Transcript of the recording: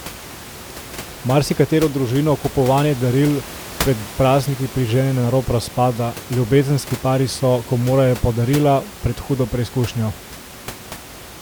Marsikatero družino kupovanje daril pred prazniki prižene na rob razpada, ljubezenski pari so, ko morajo po darila, pred hudo preizkušnjo.